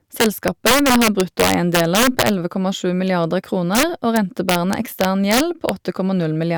Selskapet vil ha bruttoeiendeler på 11,7 milliarder kroner og rentebærende ekstern gjeld på 8,0